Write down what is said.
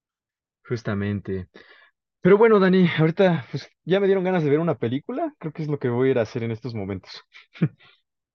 justamente. Pero bueno, Dani, ahorita pues ya me dieron ganas de ver una película. Creo que es lo que voy a ir a hacer en estos momentos.